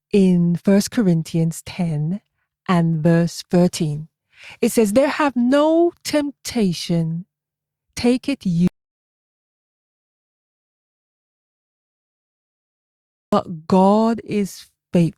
in 1 Corinthians 10 and verse 13. It says, There have no temptation, take it you, But God is